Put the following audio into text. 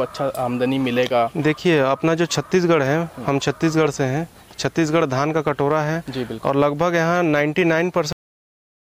अच्छा आमदनी मिलेगा देखिए अपना जो छत्तीसगढ़ है हम छत्तीसगढ़ से हैं छत्तीसगढ़ धान का कटोरा है जी बिल्कुल और लगभग यहाँ 99 परसेंट